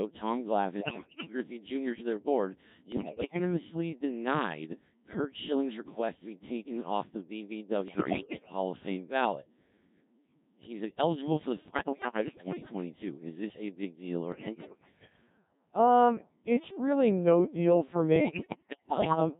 Tom Glavine, and Ken Griffey Jr. to their board, unanimously denied Curt Schilling's request to be taken off the BBWAA Hall of Fame ballot. He's eligible for the final time in 2022. Is this a big deal or no deal? Um, it's really no deal for me. Um,